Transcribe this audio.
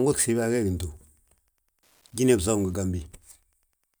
Gbango gsibi a gee gi ntów Jine bisaw ngi Gambi.